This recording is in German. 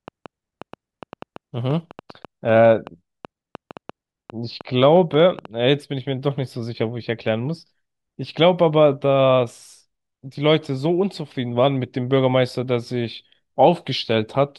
Mhm. Äh, Ich glaube, äh, jetzt bin ich mir doch nicht so sicher, wo ich erklären muss. Ich glaube aber, dass die Leute so unzufrieden waren mit dem Bürgermeister, der sich aufgestellt hat,